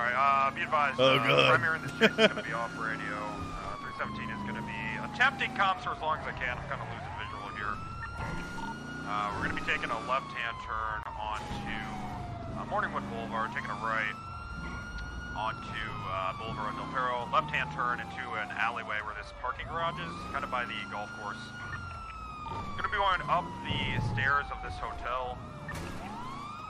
right, uh, be advised. Oh, uh, God. Primary in this is going to be off radio. Uh, 317 is going to be attempting comms for as long as I can. I'm kind of losing visual here. Uh, we're going to be taking a left-hand turn onto uh, Morningwood Boulevard, taking a right onto uh, Boulevard Del Perro. Left-hand turn into an alleyway where this parking garage is, kind of by the golf course. We're going to be going up the stairs of this hotel.